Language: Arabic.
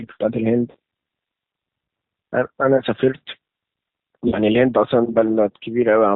بتاعت الهند انا انا سافرت يعني الهند اصلا بلد كبيرة قوي عن